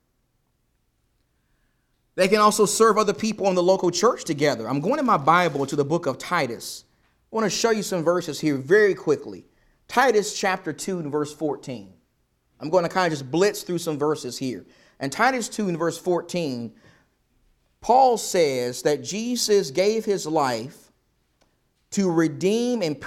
They can also serve other people in the local church together. I'm going in my Bible to the book of Titus. I want to show you some verses here very quickly. Titus chapter 2 and verse 14. I'm going to kind of just blitz through some verses here. And Titus 2 and verse 14, Paul says that Jesus gave his life to redeem and